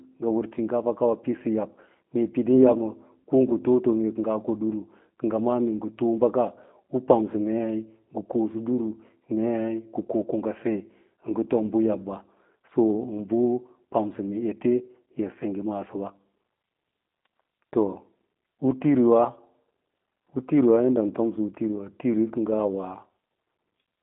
piɗin yab mee yi piɗin yabbɚ, ko ngɚ too-too mee kɚ, ngaa ko ɗuru kɚ ngɚ ma’à mee ngɚ too bɚka u pamsɚ mee ngɚ kosɚ ɗmu, mei, ngɚ ko ko ngɚ se ɚ ngɚ tom bɚ yaɓɓa, so nɗɚ bɚ pamsɚ mee efe yi sengge maso ba. To u tiriwa, u tiriwa yaɗɗa ɚn tomsɚwa a tiriwa, mese kem kɚ tiri kɚ ngaa wa,